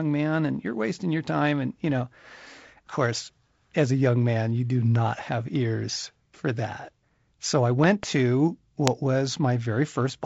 young man, and you're wasting your time." And you know, of course, as a young man, you do not have ears for that. So I went to what was my very first